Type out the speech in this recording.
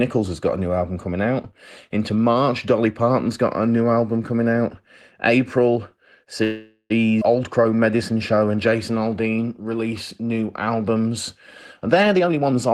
Nichols has got a new album coming out. Into March, Dolly Parton's got a new album coming out. April, sees Old Crow Medicine Show and Jason Aldean release new albums. And they're the only ones